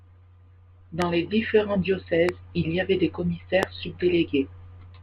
Dans les différents diocèses, il y avait des commissaires subdélégués.